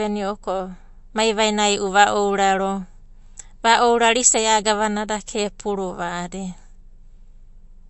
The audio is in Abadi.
veni'u ko, mai vainai'u va ouraro, va ouraro isa'i a'a gavana daka epuru va a'adina.